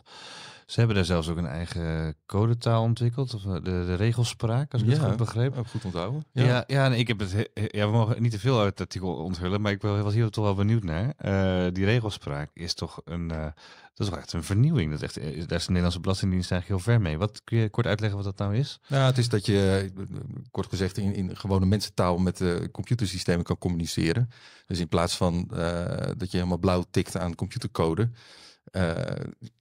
Ze hebben daar zelfs ook een eigen codetaal ontwikkeld, of eh, de, de regelspraak, als ik het goed begreep. Heb goed onthouden. Ja, ja, ja ik heb het. Ja, we mogen niet te veel uit het artikel onthullen, maar ik was hier toch wel benieuwd naar. Eh, die regelspraak is toch een. Eh, dat is echt een vernieuwing. Dat is echt, daar is de Nederlandse Belastingdienst eigenlijk heel ver mee. Wat kun je kort uitleggen wat dat nou is? Nou, het is dat je, kort gezegd, in, in gewone mensentaal met de computersystemen kan communiceren. Dus in plaats van dat je helemaal blauw tikt aan computercode eh,